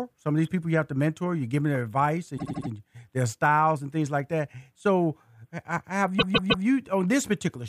Some of these people you have to mentor. You're giving their advice and their styles and things like that. So, have you on this particular